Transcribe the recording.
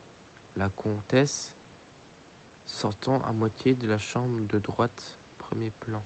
La Comtesse , sortant à moitié de la chambre de droite, premier plan.